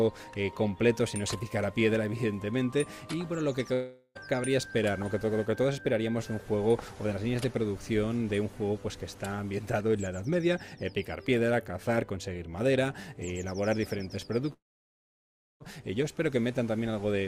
completo si no se picara piedra, evidentemente, y bueno, lo que cabría esperar, lo que todos esperaríamos de un juego o de las líneas de producción de un juego pues, que está ambientado en la Edad Media, eh, picar piedra, cazar, conseguir madera, eh, elaborar diferentes productos, Eh, yo espero que metan también algo de,